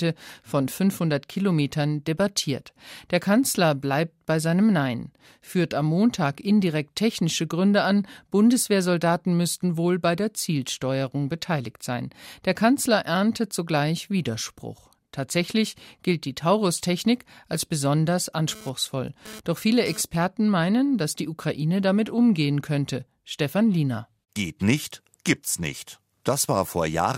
von 500 Kilometern debattiert. Der Kanzler bleibt bei seinem Nein, führt am Montag indirekt technische Gründe an, Bundeswehrsoldaten müssten wohl bei der Zielsteuerung beteiligt sein. Der Kanzler erntet zugleich Widerspruch. Tatsächlich gilt die Taurus-Technik als besonders anspruchsvoll. Doch viele Experten meinen, dass die Ukraine damit umgehen könnte. Stefan Liener. Geht nicht, gibt's nicht. Das war vor Jahren